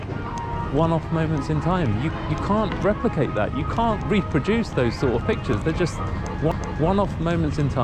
one-off moments in time you you can't replicate that you can't reproduce those sort of pictures they're just one-off moments in